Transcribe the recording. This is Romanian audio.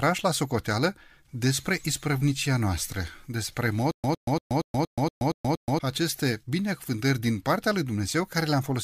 trași la socoteală despre isprăvnicia noastră, despre modul aceste binecuvântări din partea lui Dumnezeu care le-am folosit